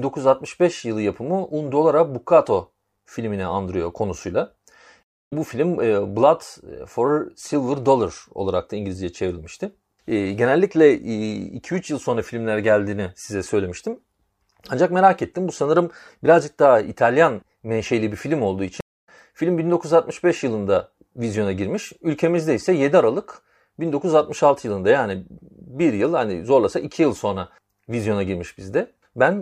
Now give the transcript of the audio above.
1965 yılı yapımı Un Dolara Bucato filmini andırıyor konusuyla. bu film e, Blood for Silver Dollar olarak da İngilizce çevrilmişti. E, genellikle 2-3 e, yıl sonra filmler geldiğini size söylemiştim. Ancak merak ettim. Bu sanırım birazcık daha İtalyan menşeli bir film olduğu için film 1965 yılında vizyona girmiş. Ülkemizde ise 7 Aralık 1966 yılında yani bir yıl hani zorlasa iki yıl sonra vizyona girmiş bizde. Ben